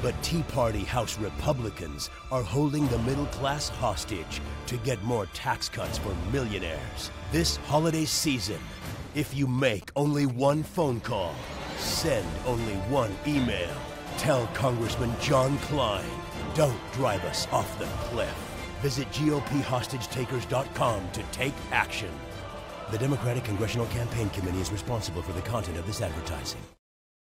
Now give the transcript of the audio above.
but Tea Party House Republicans are holding the middle class hostage to get more tax cuts for millionaires. This holiday season, if you make only one phone call, send only one email, tell Congressman John Kline, don't drive us off the cliff. Visit GOPHostageTakers.com to take action. The Democratic Congressional Campaign Committee is responsible for the content of this advertising.